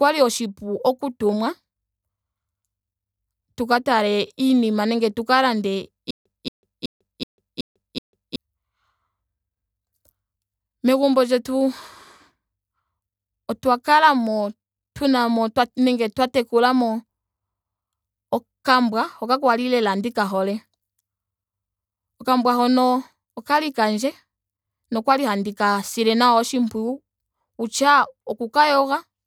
Oshali oshipu oku tumwa tu ka tale iinima nenge tu ka lande Megumbo lyetu otwa kalamo tunamo nenge twa tekula mo okambwa hoka lela kwali ndika hole. Okambwa hono okali kandje nokwali handi ka sile nawa oshimpwiyu. okutya oku ka yoga